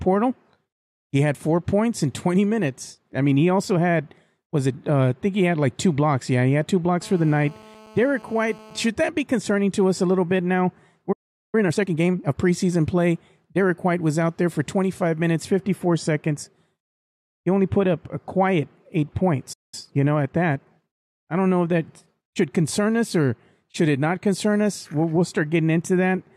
Poeltl, he had four points in 20 minutes. I mean, he also had was it? Uh, I think he had like two blocks. Yeah, he had two blocks for the night. Derek White, should that be concerning to us a little bit now? We're in our second game of preseason play. Derek White was out there for 25 minutes, 54 seconds. He only put up a quiet eight points, you know, at that. I don't know if that should concern us or should it not concern us. We'll, we'll start getting into that.